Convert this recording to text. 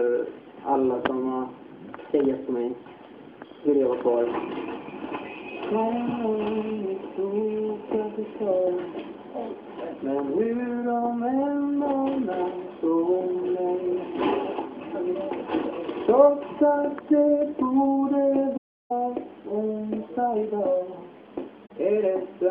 för alla som har hejat på mig vill jag vara kvar. Men hur om en månad Trots att det borde vara onsdag idag är det